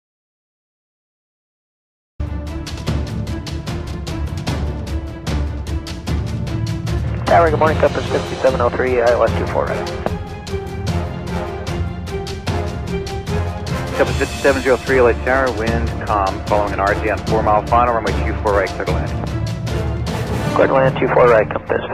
781. Tower, good morning, Compass 5703, ILS 24 right. Compass 5703, light tower, wind calm, following an RT on 4 mile final, runway 24 right, clear to Quad land 24 right, compass